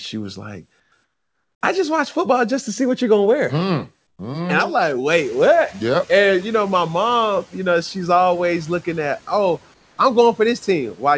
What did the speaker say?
she was like, I just watch football just to see what you're gonna wear. Mm. Mm. And I'm like, wait, what? Yep. And you know, my mom, you know, she's always looking at, oh, I'm going for this team. Why are